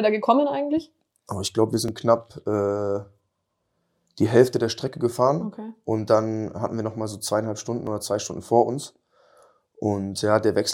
da gekommen eigentlich? Aber oh, ich glaube, wir sind knapp äh, die Hälfte der Strecke gefahren. Okay. Und dann hatten wir nochmal so zweieinhalb Stunden oder zwei Stunden vor uns. Und ja, der Wechsel